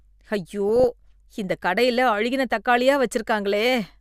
ஐயோ! இந்த கடையில அழுகின தக்காளியா வச்சிருக்காங்களே